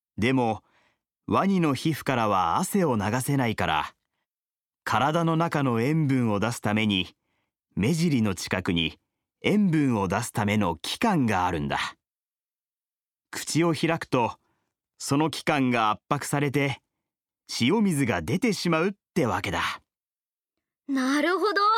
でも、ワニの皮膚からは汗を流せないから、体の中の塩分を出すために、目尻の近くに塩分を出すための器官があるんだ。口を開くと、その器官が圧迫されて、塩水が出てしまうってわけだ。なるほど。